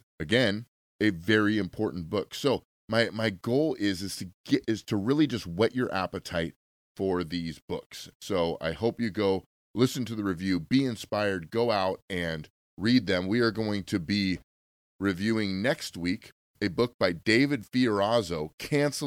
again a very important book. So my my goal is is to get is to really just whet your appetite for these books. So I hope you go listen to the review, be inspired, go out and read them. We are going to be reviewing next week a book by David Fiorazo, Canceling